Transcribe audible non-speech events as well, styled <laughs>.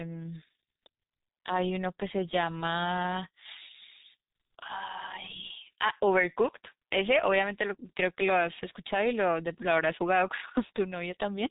hay uno que se llama... Ay, ah, Overcooked. Ese obviamente lo- creo que lo has escuchado y lo, de- lo habrás jugado <laughs> con tu novia también.